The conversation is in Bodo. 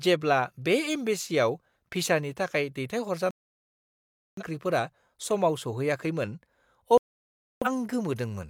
जेब्ला बे एम्बेसिआव भिसानि थाखाय दैथायहरजानाय खाख्रिफोरा समाव सौहैयाखैमोन आं गोमोदोंमोन!